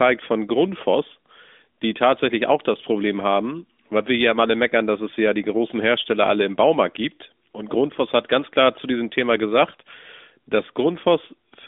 von Grundfos, die tatsächlich auch das Problem haben, weil wir ja immer alle meckern, dass es ja die großen Hersteller alle im Baumarkt gibt. Und Grundfos hat ganz klar zu diesem Thema gesagt, dass Grundfos